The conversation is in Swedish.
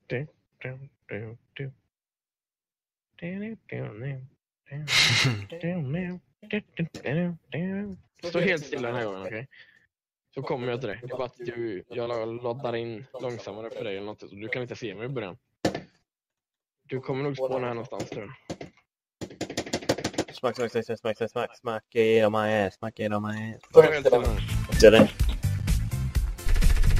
Stå helt stilla den här gången, okej? Så kommer jag till dig. Det är bara att du, jag laddar in långsammare för dig eller något. Du kan inte se mig i början. Du kommer nog spåna här någonstans tror jag. Smack, smack, smack, smack, smack, smack, smack it on my ass, smack it on my ass. Did it?